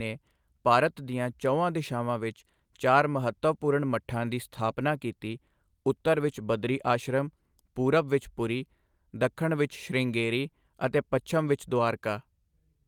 ਨੇ ਭਾਰਤ ਦੀਆਂ ਚਹੁੰਆਂ ਦਿਸ਼ਾਵਾਂ ਵਿੱਚ ਚਾਰ ਮਹੱਤਵਪੂਰਣ ਮੱਠਾਂ ਦੀ ਸਥਾਪਨਾ ਕੀਤੀ ਉੱਤਰ ਵਿੱਚ ਬੱਦਰੀ ਆਸ਼ਰਮ, ਪੂਰਬ ਵਿੱਚ ਪੂਰੀ, ਦੱਖਣ ਵਿੱਚ ਸ਼੍ਰਿੰਗੇਰੀ ਅਤੇ ਪੱਛਮ ਵਿੱਚ ਦੁਆਰਕਾ।